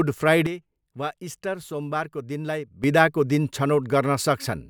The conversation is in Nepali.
गुड फ्राइडे वा इस्टर सोमबारको दिनलाई बिदाको दिन छनौट गर्न सक्छन्।